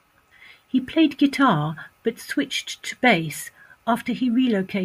He played guitar but switched to bass after he relocated